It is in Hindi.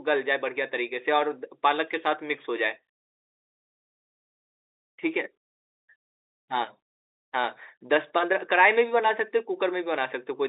गल जाए बढ़िया तरीके से और पालक के साथ मिक्स हो जाए ठीक है हाँ हाँ दस पंद्रह कढ़ाई में भी बना सकते हो कुकर में भी बना सकते हो कोई